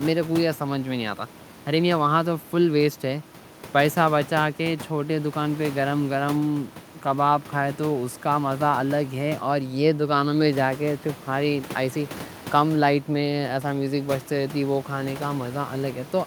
میرے کو یہ سمجھ میں نہیں آتا. ہری میاں وہاں تو فل ویسٹ ہے، پیسہ بچا کے چھوٹے دکان پہ گرم گرم کباب کھائے تو اس کا مزہ الگ ہے. اور دکانوں میں جا کے، ایسی کم لائٹ میں ایسا میوزک بجتے رہتی، وہ کھانے کا مزہ الگ ہے، تو